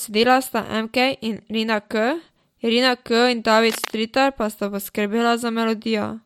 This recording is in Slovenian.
besedila sta Emkej in Rina K, Rina K in David Stritar pa sta poskrbela za melodijo.